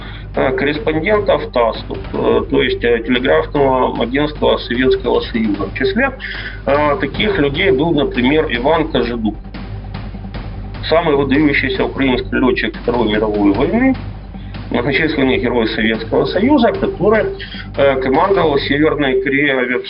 э, корреспондентов ТАСС, э, то есть э, телеграфного агентства Советского Союза. В числе таких людей был, например, Иван Кожедук, самый выдающийся украинский летчик Второй мировой войны – многочисленные герои Советского Союза, которые э, командовал Северной Кореей